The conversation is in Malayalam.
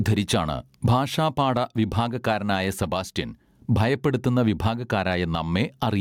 ധരിച്ചാണ് ഭാഷാപാഠ വിഭാഗക്കാരനായ സെബാസ്റ്റ്യൻ ഭയപ്പെടുത്തുന്ന വിഭാഗക്കാരായ നമ്മെ